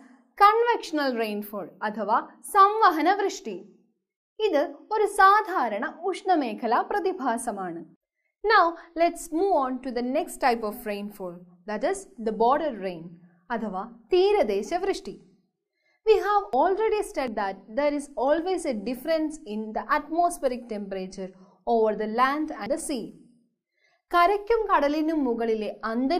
Convectional rainfall അഥവാ സംവഹന വൃഷ്ടി ഇത് ഒരു സാധാരണ ഉഷ്ണമേഖലാ പ്രതിഭാസമാണ് now let's move on to the next type of rainfall that is the border rain അഥവാ തീരദേശ വൃഷ്ടി We have already studied that there is always a difference in the atmospheric temperature over the land the sea. കരയ്ക്കും കടലിനും മുകളിലെ അന്തരീക്ഷ